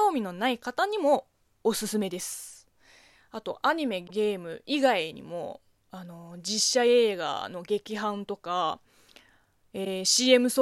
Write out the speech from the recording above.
味のない方にもおすすめです。あと、アニメ、ゲーム以外にも、あの、実写映画の劇版とか、えー、CM ソ